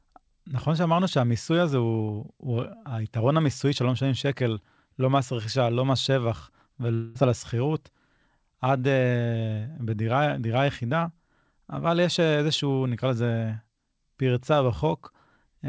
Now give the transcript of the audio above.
נכון שאמרנו שהמיסוי הזה הוא, הוא היתרון המיסוי שלא משלמים שקל, לא מס רכישה, לא מס שבח ולא מס על השכירות, עד uh, בדירה יחידה, אבל יש אה, איזשהו, נקרא לזה, פרצה בחוק.